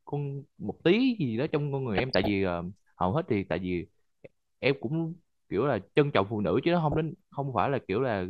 con một tí gì đó trong con người em tại vì ờ, hầu hết thì tại vì em cũng kiểu là trân trọng phụ nữ chứ nó không đến không phải là kiểu là